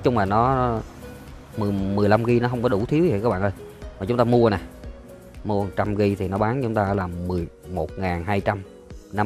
chung là nó 15 g nó không có đủ thiếu vậy các bạn ơi mà chúng ta mua nè mua 100 g thì nó bán chúng ta là 11.250